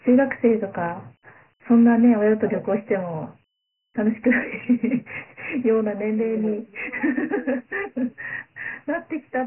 中学生とか、そんなね、親と旅行しても楽しくない ような年齢に なってきた